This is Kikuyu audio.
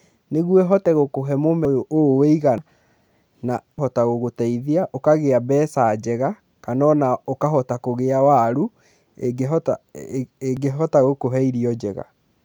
nĩguo ĩhote gũkũhe mũmera ũyũ ũũ wĩigana na kũhota gũgũteithia, ũkagĩa mbeca njega kana o na ũkahota kũgĩa waru ĩngĩhota ĩngĩhota gũkũhe irio njega.